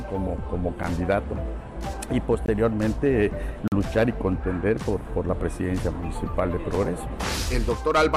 como, como candidato y posteriormente luchar y contender por, la presidencia municipal de Progreso. El doctor